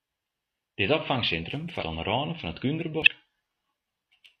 Dit opfangsintrum oan de râne fan it Kúnderbosk.